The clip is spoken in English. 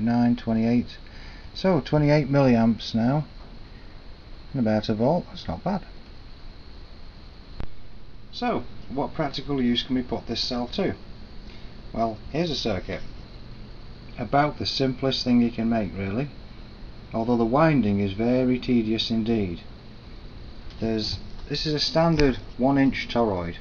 28 so 28 milliamps now and about a volt that's not bad so what practical use can we put this cell to well here's a circuit about the simplest thing you can make really although the winding is very tedious indeed there's this is a standard one inch toroid